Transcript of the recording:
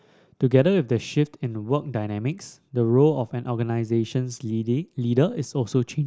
together with the shift in work dynamics the role of an organisation's leader is also